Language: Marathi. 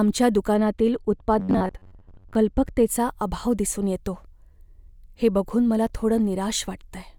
आमच्या दुकानातील उत्पादनात कल्पकतेचा अभाव दिसून येतो हे बघून मला थोडं निराश वाटतंय.